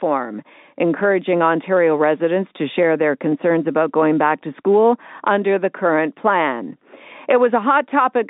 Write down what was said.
platform, encouraging Ontario residents to share their concerns about going back to school under the current plan. It was a hot topic